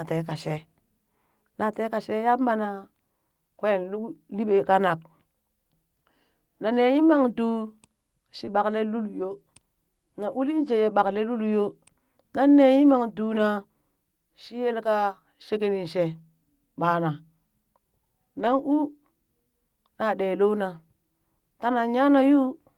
teka shee, na teka shee yamba na, kwee luk liɓee kanak, na nee yinang duu shi ɓakle lulyoo, nan uli jee yee ɓaklee lul yoo, nan ne yimang duu na shi yelka shekenin she, ɓana, nan uu na ɗee loona tana nyana yuu